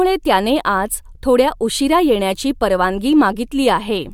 त्याने आज थोड्या उशीरा येण्याची परवानगी मागितली आहे.